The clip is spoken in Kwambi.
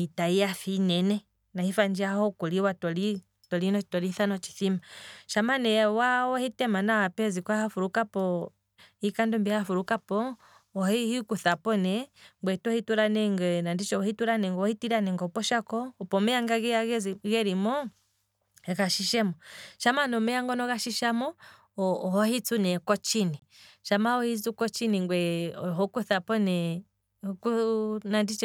yafa iinene, ina hifa ndjiya hoku liwa toli notshithima, shama ne wehi tema nawa peziko ha fulukapo iikando mbi hafulukapo, oho hikuthapo ne. ngweye otohi tula nande oposhako, opo omeya nga gelimo ga shishemo, shama ne omeya ngono gashishamo, oho hitsu nee kotshini, shama weyitsu kotshini, oho kuthapo ne